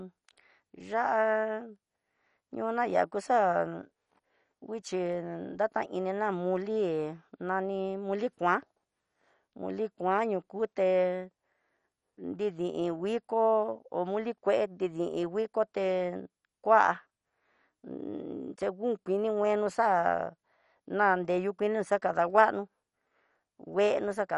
ya'á ñona yakuxa, chí datainina moli nani moli kuan, moli kuan no kuté nridi iin nguiko oblili kue nridi iin nguikoté, kua segun kini nguexo xa'á, nanyedu kuino xakadanguano ngueno